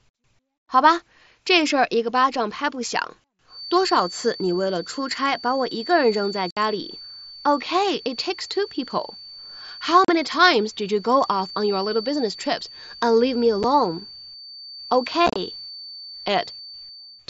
好吧，这事儿一个巴掌拍不响。多少次你为了出差把我一个人扔在家里？Okay, it takes two people. How many times did you go off on your little business trips and leave me alone? Okay, it